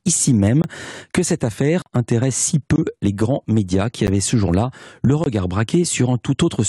ici même que cette affaire intéresse si peu les grands médias qui avaient ce jour-là le regard braqué sur un tout autre